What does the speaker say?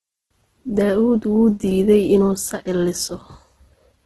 Daa'uud wuu diiday inuu sacii liso